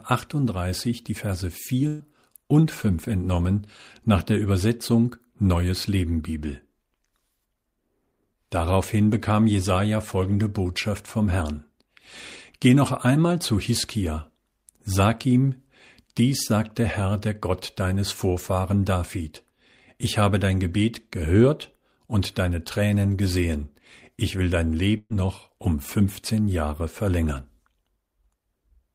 38, die Verse 4 und 5 entnommen, nach der Übersetzung Neues Leben Bibel. Daraufhin bekam Jesaja folgende Botschaft vom Herrn: Geh noch einmal zu Hiskia, sag ihm, dies sagt der Herr, der Gott deines Vorfahren David. Ich habe dein Gebet gehört und deine Tränen gesehen ich will dein Leben noch um 15 Jahre verlängern.